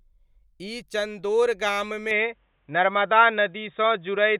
ई चन्दोड़ गाममे नर्मदा नदीसँ जुड़ैत